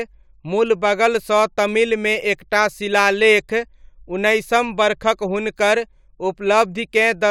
मुलबगलसँ तमिलमे एक टा शिलालेख उन्नैसम बरखक हुनकर उपलब्धिकेँ